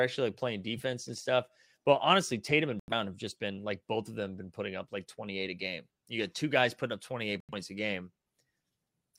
actually like playing defense and stuff. But honestly, Tatum and Brown have just been like both of them been putting up like 28 a game. You got two guys putting up 28 points a game